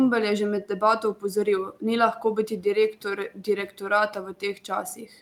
je že med debato opozoril: "Ni lahko biti direktor direktorata v teh časih.